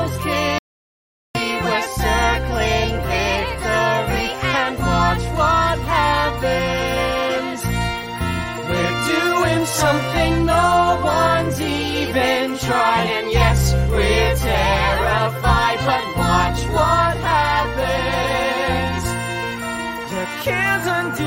kids see we're circling victory and watch what happens. We're doing something no one's even trying. yes, we're. the